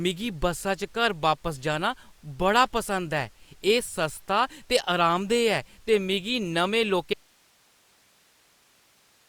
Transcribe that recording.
मिगी बस्सा च घर बापस जाना बड़ा पसंद ऐ। एह् सस्ता ते आरामदेह ऐ ते मिगी नमें लोकें